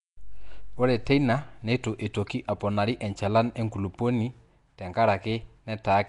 Ore teina neitu eitoki aponari enchalan enkulupuoni tenkaraki nataakiti